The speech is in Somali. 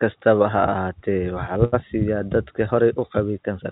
kastaba ha ahaatee, waxaa la siiyaa dadka horey u qabay kansarka.